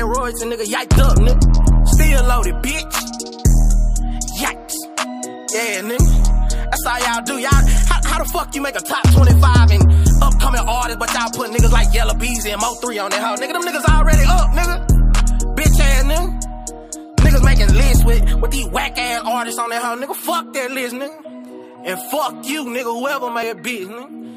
Royce and nigga, yiked up, nigga. Still loaded, bitch. Yikes. Yeah, nigga. That's how y'all do. Y'all, how, how, the fuck you make a top 25 and upcoming artist, but y'all put niggas like Yella Beezy and Mo3 on that hoe? Nigga, them niggas already up, nigga. Bitch ass nigga. Niggas making lists with, with these whack ass artists on that hoe. Nigga, fuck that list, nigga. And fuck you, nigga, whoever made that bitch, nigga.